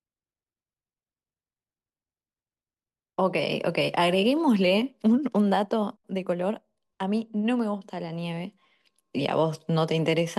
Ok, ok. Agreguémosle un, un dato de color. A mí no me gusta la nieve y a vos no te interesa.